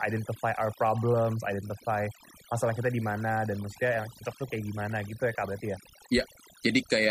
identify our problems, identify masalah kita di mana dan maksudnya yang cocok tuh kayak gimana gitu ya kak berarti ya? Iya, jadi kayak